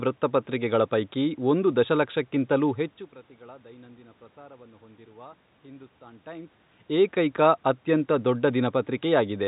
ವೃತ್ತಪತ್ರಿಕೆಗಳ ಪೈಕಿ, ಒಂದು ದಶಲಕ್ಷಕ್ಕಿಂತಲೂ ಹೆಚ್ಚು ಪ್ರತಿಗಳ ದೈನಂದಿನ ಪ್ರಸಾರವನ್ನು ಹೊಂದಿರುವ ಹಿಂದೂಸ್ತಾನ್ ಟೈಮ್ಸ್, ಏಕೈಕ ಅತ್ಯಂತ ದೊಡ್ಡ ದಿನಪತ್ರಿಕೆಯಾಗಿದೆ.